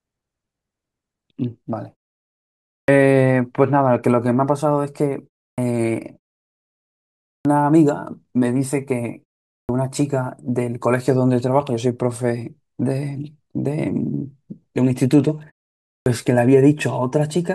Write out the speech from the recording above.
Mm, Vale. Eh, pues nada, que lo que me ha pasado es que eh, una amiga me dice que, una chica del colegio donde trabajo, yo soy profe de, de, de un instituto, pues que le había dicho a otra chica